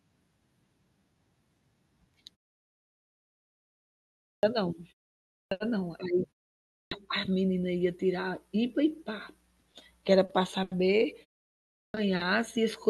Eu era não, era não. Aí a as menina ia tirar ipa e par, que era para saber ganhasse e escolher